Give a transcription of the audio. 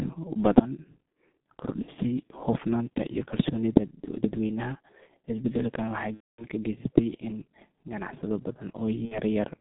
kordhisay hufnaanta iyo kalsoonida dadweynaha. Isbedelladan waxay ka geysteen in ganacsiyo badan oo yaryar